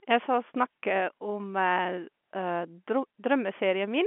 Jeg skal snakke om dro drømmeferien min.